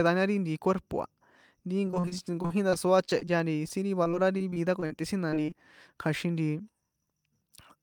dañar ri nti cuerpo a ri nkojin ndasoa chꞌehya sin ri valorar ri vida kue̱nté sin na nti kja̱xin nti